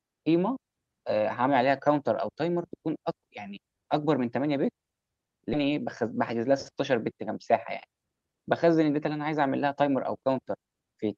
قيمه آه، هعمل عليها كاونتر او تايمر تكون أك... يعني اكبر من 8 بت اللي يعني ايه بخز... بحجز لها 16 بت كمساحه يعني بخزن الداتا اللي انا عايز اعمل لها تايمر او كاونتر في